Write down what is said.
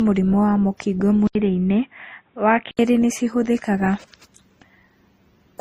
mũrĩmũ wa mũkingo mwĩrĩ-inĩ. Wakerĩ nĩcihũthĩkaga